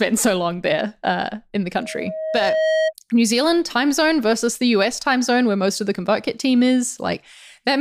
spend so long there uh, in the country. But New Zealand time zone versus the US time zone, where most of the ConvertKit team is, like that